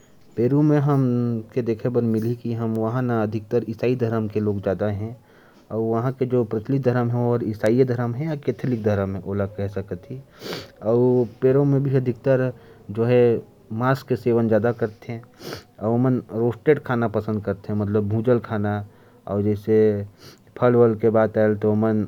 पेरू में ईसाई धर्म के लोग ज्यादा हैं, और यहां का प्रचलित धर्म ईसाई धर्म है। पेरू में अधिकांश लोग मांसाहारी चीजें खाना पसंद करते हैं। फल के साथ खाना